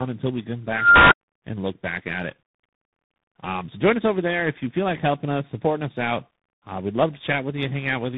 on until we come and look back at it. Um, so join us over there if you feel like helping us, supporting us out. Uh, we'd love to chat with you, hang out with